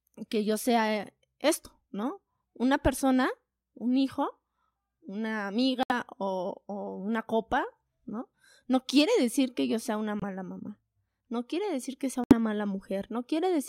que yo sea eh, esto, ¿no? Una persona, un hijo, una amiga o, una copa, ¿no? No quiere decir que yo sea una mala mamá. No quiere decir que sea una mala mujer. No quiere decir